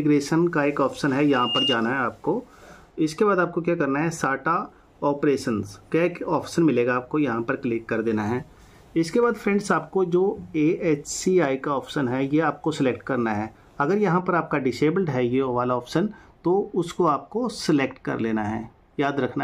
configuration का एक option है यहाँ पर जाना है आपको इसके बाद आपको क्या करना है साटा ऑपरेशंस का एक ऑप्शन मिलेगा आपको यहाँ पर क्लिक कर देना है इसके बाद फ्रेंड्स आपको जो ए एच सी आई का ऑप्शन है ये आपको सिलेक्ट करना है अगर यहाँ पर आपका डिसेबल्ड है ये वाला ऑप्शन तो उसको आपको सिलेक्ट कर लेना है याद रखना